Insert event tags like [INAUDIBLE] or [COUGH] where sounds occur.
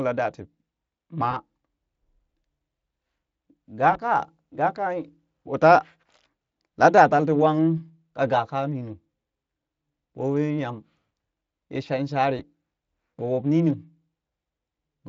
la datib maa, gaa ƙaa gaa kaa in ɓoo taa [NOISE] laa da tal tii wan ung ka gaa kaah nunu ɓoo wii ye nyam yee shanshanri ɓo wub ninu